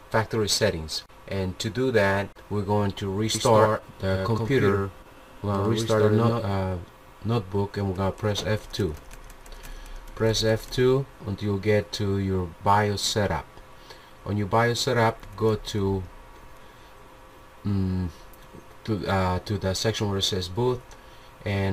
factory settings and to do that we're going to restart the computer we're going to restart the uh, notebook and we're going to press F2 press F2 until you get to your BIOS setup on your BIOS setup go to mm, to, uh, to the section where it says boot and